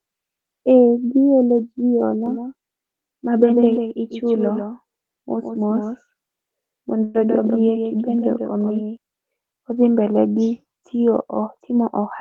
Eeh, giolo jii hola mabende ichiulo mos mos mondo jogi eki bende omi odhi mbele gi tiyo, timo